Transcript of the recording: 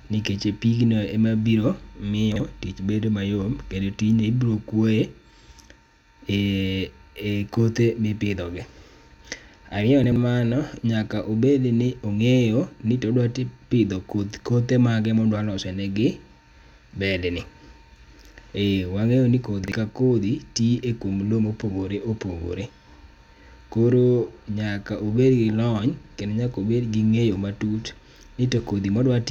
nikech pigno ema biro miyo tich bedo mayot kendo tijni ibiro kuoye ekothe mipidhogi. Ariyo ne mano, nyaka obed ni ong'eyo ni to odwa pith pidho kothe mage modwa loso negi bedni. Eh wang'eyo ni kodhi ka kodhi twi e kuonde lo mopogore opogore koro nyaka obed gi lony kendo nyaka obed gi ng'eyo matut nito kodhi ma odwa